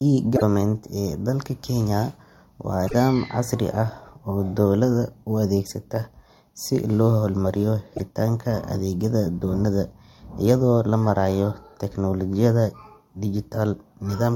E-Government ee dalka Kenya waa nidaam casri ah oo dowladda u adeegsatay si loo hormariyo helitaanka adeegyada dadweynaha iyada oo loo marayo teknolojiyadda digital. Nidaamkan